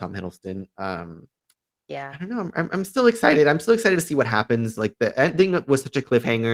tom hiddleston um yeah i don't know i'm, I'm still excited i'm still excited to see what happens like the ending was such a cliffhanger